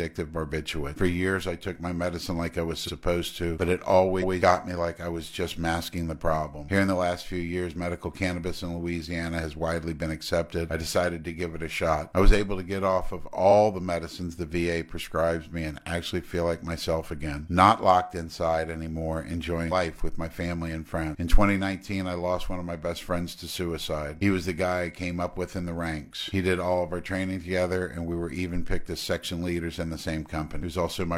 addictive barbiturates. For years, I took my medicine like I was supposed to, but it always got me like I was just masking the problem. Here in the last few years, medical cannabis in Louisiana has widely been accepted. I decided to give it a shot. I was able to get off of all the medicines the VA prescribes me and actually feel like myself again. Not locked inside anymore, enjoying life with my family and friends. In 2019, I lost one of my best friends to suicide. He was the guy I came up with in the ranks. He did all of our training together, and we were even picked as section leaders in the same company. He was also my